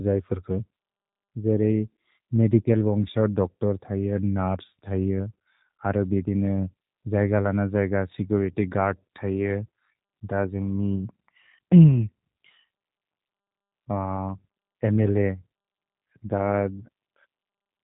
जहि फर। मेदिचल् बोन्ग्स, दोच्तोर् ऐअ, नुर्से ऐअ, सेचुरित्य् गुअर्द् ऐअ, द जिन्ग्मि म्ल, द